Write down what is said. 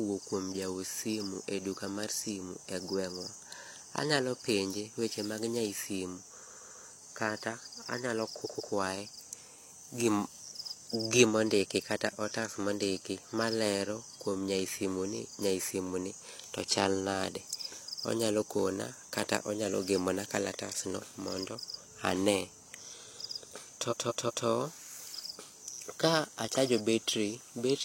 kowuok kuom jaus simu e duka mar simu e gweng'wa. Anyalo penje weche mag nyai simu, kata anyalo kwae gimondiki kata otas mondiki malero kuom nyai simu ni, ni nyai simu ni to chal nade. Onyalo kona kata onyalo gemona kalatas no mondo ane. To ka achajo betri, betri